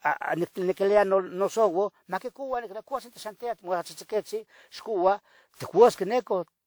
ah, niquilia no, nnosouau, maquicoua, niquilia coua. xantiyah mas tzihtziquitzin ixcoua, ticouasque neco,